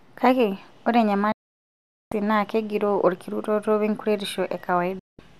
Kake, ore enyamali naa kegiroo olkirutoto wenkuretisho e kawaida.